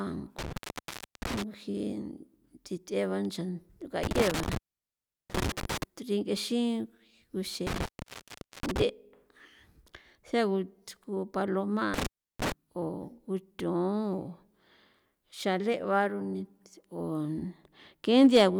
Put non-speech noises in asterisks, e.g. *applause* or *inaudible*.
nguji thi th'eban chan trink'e xin guxe segu ku ku paloma o guthun xa le'ba rune *hesitation* ke nthia